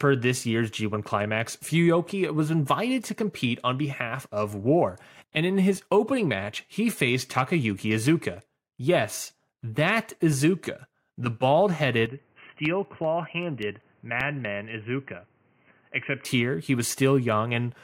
per this year's G1 Climax, Fuyuki was invited to compete on behalf of War, and in his opening match, he faced Takayuki Iizuka. Yes, that Iizuka, the bald headed, steel claw handed madman Iizuka. Except here, he was still young and